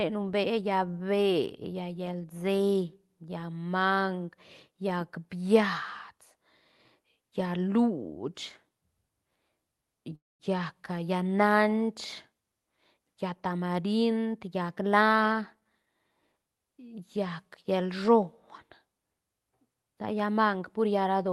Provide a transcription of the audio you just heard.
re numbea llaä beë llallal seiñ llaä maang, llaäc biats, llaä luuch, llaäc a llaä naach, llaä tamarind, llaäc laä, llaäc llalshón, sa llaá mang pur llaä ra